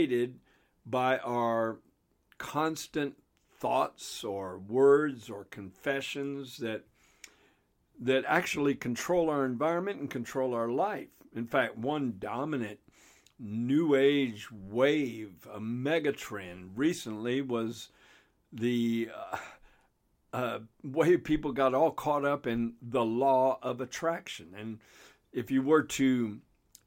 by our constant thoughts or words or confessions that that actually control our environment and control our life. In fact, one dominant new age wave, a megatrend recently was the uh, uh, way people got all caught up in the law of attraction. And if you were to